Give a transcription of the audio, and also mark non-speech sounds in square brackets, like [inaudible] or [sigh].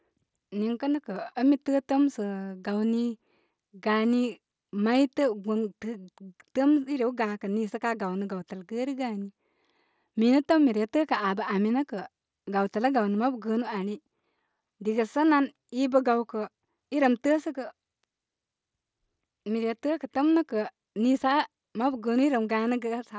Niŋkə' nə' kə' ən mi tə'ə' tə'aturun'm sə' gawni gani may [hesitation] tə'ə'm i rew gakə niisə ka gawnə gawtəl gə'rigə' ani. Minə' toom mire tə'ə' kə abə ami nə' kə', gawtəl aa gaw nɨ mabu gəənu ani. Diga sənan i bə gawkə, i rem təə səgə- mi re təə kə təəm nə kə', nii sə aa mabu gəənu i rem ganə gə